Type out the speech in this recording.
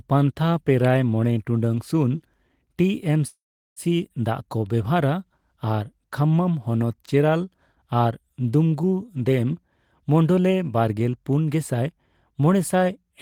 ᱯᱟᱱᱛᱷᱟ ᱯᱮᱨᱟᱭ ᱢᱚᱲᱮ ᱴᱩᱰᱟᱹᱜ ᱥᱩᱱ ᱴᱤᱮᱢᱥᱤ ᱫᱟᱜ ᱠᱚ ᱵᱮᱵᱷᱟᱨᱟ ᱟᱨ ᱠᱷᱟᱢᱢᱟᱢ ᱦᱚᱱᱚᱛ ᱪᱮᱨᱟᱞᱟ ᱟᱨ ᱫᱩᱢᱩᱜᱩᱫᱮᱢ ᱢᱚᱱᱰᱚᱞᱮ ᱵᱟᱨᱜᱮᱞ ᱯᱩᱱ ᱜᱮᱥᱟᱭ ᱢᱚᱲᱮᱥᱟᱭ